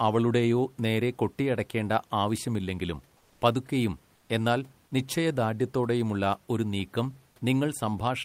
അവളുടെയോ നേരെ കൊട്ടിയടക്കേണ്ട ആവശ്യമില്ലെങ്കിലും പതുക്കെയും എന്നാൽ നിശ്ചയദാർഢ്യത്തോടെയുമുള്ള ഒരു നീക്കം നിങ്ങൾ സംഭാഷണം